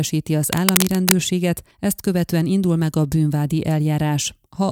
értesíti az állami rendőrséget, ezt követően indul meg a bűnvádi eljárás. Ha